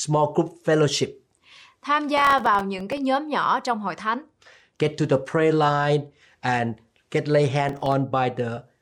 small group fellowship. Tham gia vào những cái nhóm nhỏ trong hội thánh. Get to the prayer line and get lay hand on by the